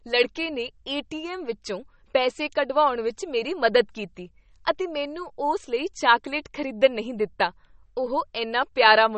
ਲੜਕੇ ਨੇ A. T. M. ਵਿੱਚੋਂ ਪੈਸੇ ਕਢਵਾਉਣ ਵਿੱਚ ਮੇਰੀ ਮਦਦ ਕੀਤੀ ਅਤੇ ਮੈਨੂੰ ਉਸ ਲਈ ਚਾਕਲੇਟ ਖ਼ਰੀਦਣ ਨਹੀਂ ਦਿੱਤਾ। ਉਹ ਇੰਨਾ ਪਿਆਰਾ